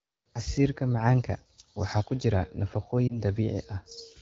Casiirka macaanka waxaa ku jira nafaqooyin dabiici ah.